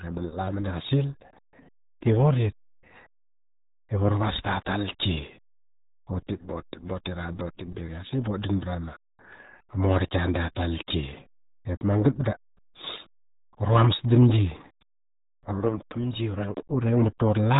qak aa talki i las qasil ip uran ip ura rluavik ba qak aa talki i las qasil ip uran ip ura vas ta talki. Diip magat da ut tit ba utit ba ip yase da ut dan pra ma orlkia mra ma talki da ura vamas damgi. Ura dikta uralal da urarlal da urarlumat pamgi nangat. Urs dikmat ta ura